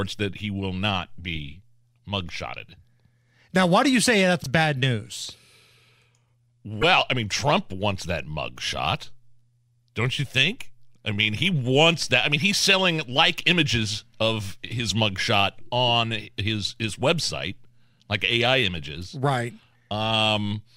that he will not be mugshotted. Now, why do you say that's bad news? Well, I mean, Trump wants that mugshot, don't you think? I mean, he wants that. I mean, he's selling like images of his mugshot on his his website like AI images. Right. Um,